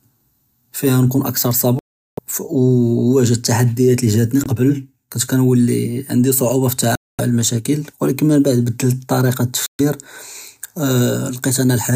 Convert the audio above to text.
נכון אכתר צבר، ונוואגה אלתחדיאת אלי גאתני קבל כנת כנולי ענדי צעובה פتعאמול מע אלמשאכל, ולכין ממבעד בדלת אלטריקה דיאל תפכיר לקית אן לחיאת